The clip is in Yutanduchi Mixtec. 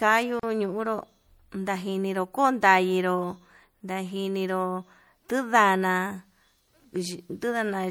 nikayu ñuu, ndo ndajiniru kuntainró ndajiniru tundana tundana